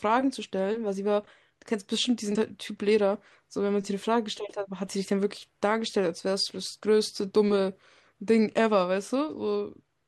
Fragen zu stellen, weil sie war, du kennst bestimmt diesen Ty- Typ Lehrer, so wenn man sie eine Frage gestellt hat, hat sie sich dann wirklich dargestellt, als wäre es das größte dumme Ding ever, weißt du? So,